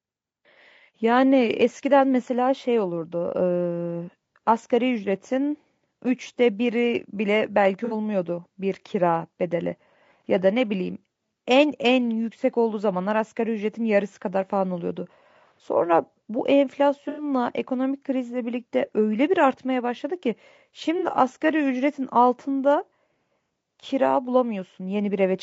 Yani eskiden mesela şey olurdu. eee, asgari ücretin üçte biri bile belki olmuyordu bir kira bedeli. Ya da ne bileyim en en yüksek olduğu zamanlar asgari ücretin yarısı kadar falan oluyordu. Sonra bu enflasyonla ekonomik krizle birlikte öyle bir artmaya başladı ki şimdi asgari ücretin altında kira bulamıyorsun yeni bir eve